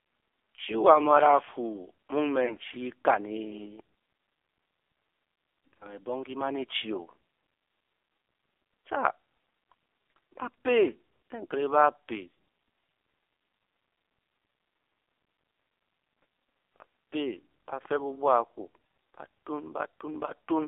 chi wa mu a'dafut muug n-chi kau e, nang ebong kyi mán e-chi-o tcha ba’ pie ke nkéré mu ba pie bafe bubwok aku bafun